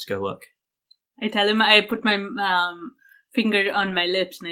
to go look. I tell him, I put my um, finger on my lips and